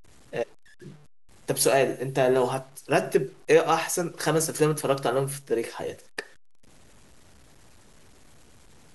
آه، طب سؤال انت لو هترتب ايه احسن خمس افلام اتفرجت عليهم في تاريخ حياتك